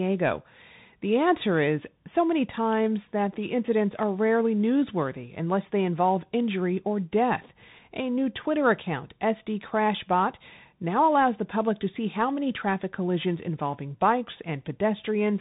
Diego? The answer is so many times that the incidents are rarely newsworthy unless they involve injury or death. A new Twitter account, SD Crashbot, now allows the public to see how many traffic collisions involving bikes and pedestrians